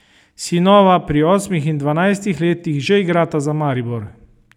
Sinova pri osmih in dvanajstih letih že igrata za Maribor.